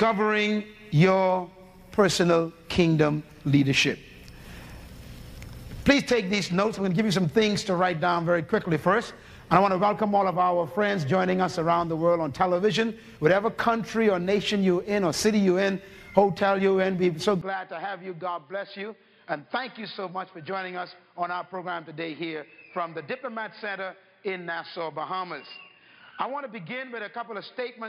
discovering your personal kingdom leadership. Please take these notes. I'm going to give you some things to write down very quickly first. And I want to welcome all of our friends joining us around the world on television. Whatever country or nation you're in or city you're in, Hotel UN. We're so glad to have you. God bless you. And thank you so much for joining us on our program today here from the Diplomat Center in Nassau, Bahamas. I want to begin with a couple of statements